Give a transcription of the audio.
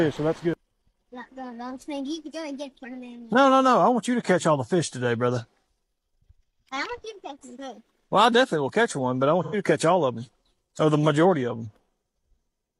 fish, so that's good. No, no, no. I want you to catch all the fish today, brother. I want you to catch them. Well, I definitely will catch one, but I want you to catch all of them, or the majority of them.